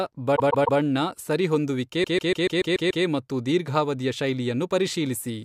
ಬಣ್ಣ, ಸರಿಹೊಂದುವಿಕೆ ಮತ್ತು ದೀರ್ಘಾವಧಿಯ ಶೈಲಿಯನ್ನು ಪರಿಶೀಲಿಸಿ.